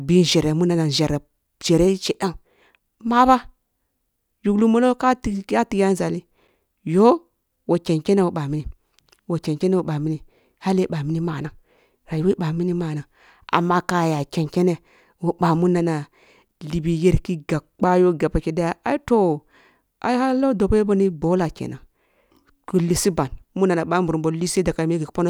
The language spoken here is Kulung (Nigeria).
bi njere muna na njere-njereh shedan maba yugli muno ka tighi ah nzali yoh wah ken kene woh ba mini-wal ken kene who ba meni shale ъa mini manang ъa mini manang ama ka aya ken kene woh ъa munana libi yer ke gab kea yoh gaba ki daya ai toh ai halo dobe wuni bola kenan ghi lisi ban munana bah nburum boh liseh daga mi ghi pono